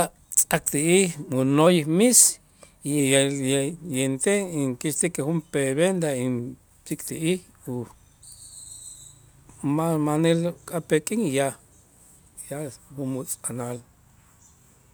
tz'ak' ti'ij unoy miis y inkäxtik junp'ee venda intz'ik ti'ij u ma' manil ka'p'ee k'in ya es junmutz anaal.